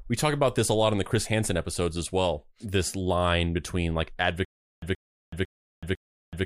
We talk about this a lot in the Chris Hansen episodes as well. This line between like advocacy